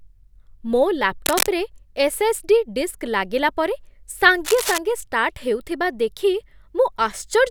ମୋ ଲାପ୍‌ଟପ୍‌ରେ SSD. Disk ଲାଗିଲା ପରେ ସାଙ୍ଗେସାଙ୍ଗେ ଷ୍ଟାର୍ଟ ହେଉଥିବା ଦେଖି ମୁଁ ଆଶ୍ଚର୍ଯ୍ୟ